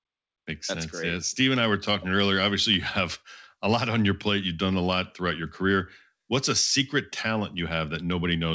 Makes That's sense. Great. Yeah. Steve and I were talking earlier. Obviously, you have a lot on your plate. You've done a lot throughout your career. What's a secret talent you have that nobody knows